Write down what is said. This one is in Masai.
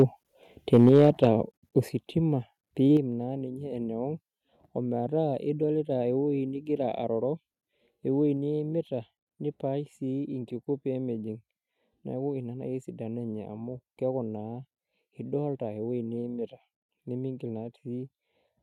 eniata ositima piim naa ninye enewang ometaa idolita ewueji nigira aaimita nipaash sii nkiku pee mijing' neeku ina naai esidano enye amu keeku naa idolta ewueji niimita neeeku miingil